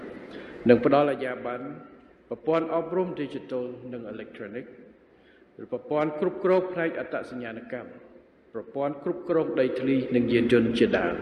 និងផ្ដល់អាជ្ញាប័ណ្ណប្រព័ន្ធអប់រំ Digital និង Electronic ប្រព័ន្ធគ្រប់គ្រងផ្នែកអត្តសញ្ញាណកម្មប្រព័ន្ធគ្រប់គ្រងដីធ្លីនិងយានយន្តជាដើម